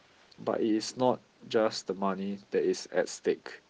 but it is not just the money that is at stake